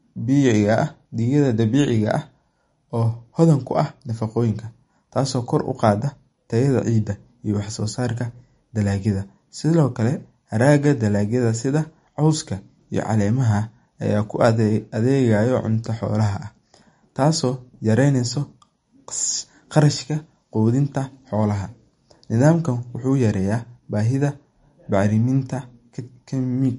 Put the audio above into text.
dabiciga ah oo hodan ku ah nafaqoyinka taso kor u qadha tayaada ciida iyo wax sosarka dalagyaada sithokale haraga dalagyaada iyo sitha coska iyo calemaaha aya ku adhegayo cunto xolaha, tas oo yareyneso qarashka ohinta xolaha, dalaga wuxuu yareya bahiida bacriminta